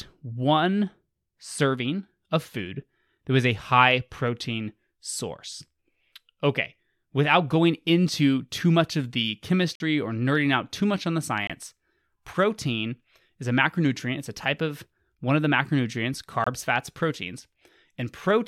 one serving of food that was a high protein source. Okay, without going into too much of the chemistry or nerding out too much on the science, protein is a macronutrient, it's a type of one of the macronutrients, carbs, fats, proteins. And protein